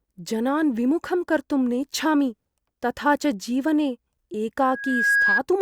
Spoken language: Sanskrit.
जनान् विमुखं कर्तुं नेच्छामि तथा च जीवने एकाकी स्थातुमपि